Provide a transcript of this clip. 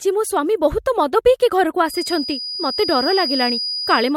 ମୋ ସ୍ୱାମୀ ବହୁତ ମଦ ପିଇକି ଘରକୁ ଆସିଛନ୍ତି । ମତେ ଡର ଲାଗିଲାଣି, କାଳେ